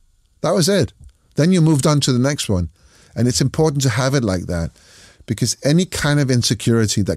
that was it. Then you moved on to the next one, and it's important to have it like that because any kind of insecurity that